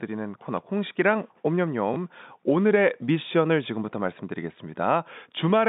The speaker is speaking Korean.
드리는 코너 콩식이랑 옴념념 오늘의 미션을 지금부터 말씀드리겠습니다. 주말에